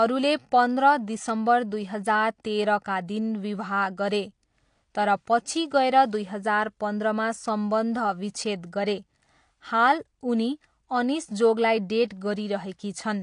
पन्ध्र दिसम्बर दुई हजार तेह्रका दिन विवाह गरे, तर पछि गएर दुई हजार पन्ध्रमा सम्बन्धविच्छेद गरे। हाल, उनी अनिश जोगलाई डेट गरिरहेकी छन्।